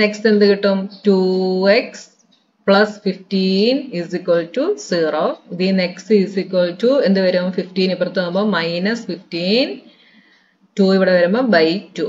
next എന്ത് കിട്ടും two x plus fifteen is equal to zero the next is equal to എന്ത് വരും fifteen ഇപ്പുറത്ത് വരുമ്പോൾ മൈനസ് ഫിഫ്റ്റീൻ ടു ഇവിടെ വരുമ്പോൾ ബൈ ടു